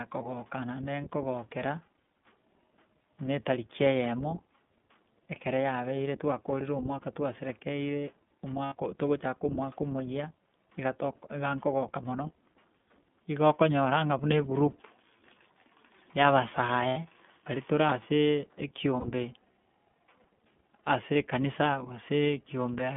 kogoka nande ngokokera na etariki eyemo ekero yabeire twakorire omwaka twaserekeire omwako togochaka omwaka omoyia, iga toko iga nkogoka mono, igo okonyora ng'a buna egroup ya abasae bari toraseee ekiombe ase ekanisa gose ekiombe